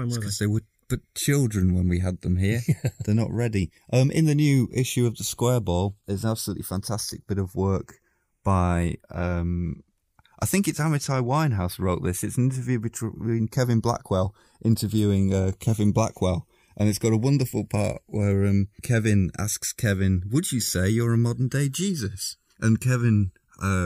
were they? Because they were but children when we had them here. They're not ready. Um, in the new issue of the Square Ball, there's an absolutely fantastic bit of work by, um, I think it's Amitai Winehouse wrote this. It's an interview between Kevin Blackwell interviewing uh, Kevin Blackwell. And it's got a wonderful part where um, Kevin asks Kevin, Would you say you're a modern day Jesus? And Kevin uh,